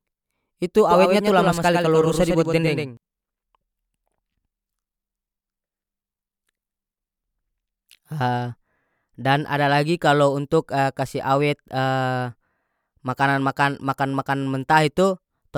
itu awetnya tu lama skali kalo rusa dibuat dendeng dan ada lagi kalo untuk kase awet makanan makan makan-makan mentah itu